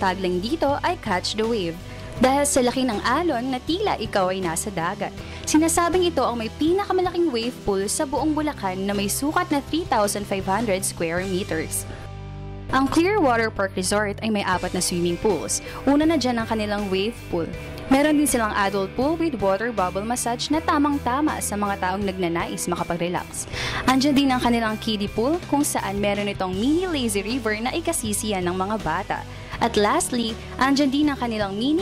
tagline dito ay Catch the Wave. Dahil sa laki ng alon na tila ikaw ay nasa dagat. Sinasabing ito ang may pinakamalaking wave pool sa buong Bulacan na may sukat na 3,500 square meters. Ang Clearwater Park Resort ay may apat na swimming pools. Una na dyan ang kanilang wave pool. Meron din silang adult pool with water bubble massage na tamang-tama sa mga taong nagnanais makapag-relax. Andiyan din ang kanilang kiddie pool kung saan meron itong mini lazy river na ikasisiyan ng mga bata. At lastly, andiyan din ang kanilang mini